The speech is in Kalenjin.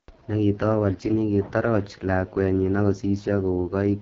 Nekitowolchini, kitoroch lakwenyi akosisyo kou koik